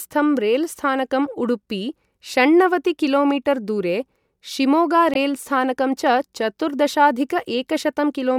रेलस्थानकम् उडुपी, षण्णवति kilometre दूरे, शिमोगा रेलस्थानकं च चतुर्दशाधिक एकशतं किलो